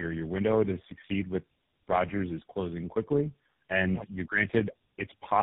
your your window to succeed with Rodgers is closing quickly. And yep. granted, it's possible